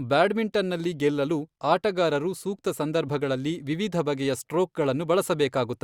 ಬ್ಯಾಡ್ಮಿಂಟನ್ನಲ್ಲಿ ಗೆಲ್ಲಲು, ಆಟಗಾರರು ಸೂಕ್ತ ಸಂದರ್ಭಗಳಲ್ಲಿ ವಿವಿಧ ಬಗೆಯ ಸ್ಟ್ರೋಕ್ಗಳನ್ನು ಬಳಸಬೇಕಾಗುತ್ತದೆ.